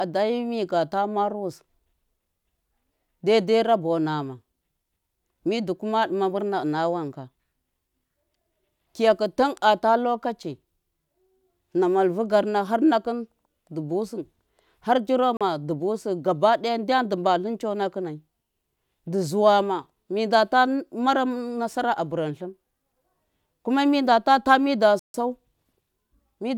a dai migata marusɨ daidai rabo nama mɨdɨ kuma ɗɨma murna ɨna wanka kiyakɨ tɨn a ta lokaci na malvu garna har nakɨn dɨ busɨ har chiroma dɨbusɨ gaba ɗaya ndyan tlɨn dɨ mbatlɨn conakɨnai dɨ zuwama mi ndata mara nasara a bɨrɨntlɨn kuma midata ta mida ɨsau mida